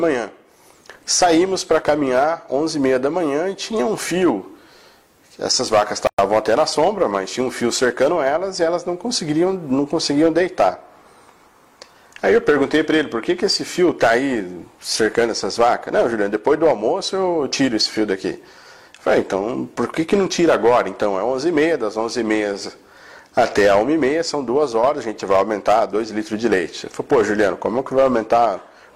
manhã. Saímos para caminhar 11h30 da manhã e tinha um fio. Essas vacas estavam até na sombra, mas tinha um fio cercando elas e elas não conseguiriam, não conseguiam deitar. Aí eu perguntei para ele, por que, que esse fio está aí cercando essas vacas? Não, Juliano, depois do almoço eu tiro esse fio daqui. Falei, ah, então, por que, que não tira agora? Então, é 11h30, das 11h30 até a 1h30, são duas horas, a gente vai aumentar 2 litros de leite. Ele pô, Juliano, como é que vai aumentar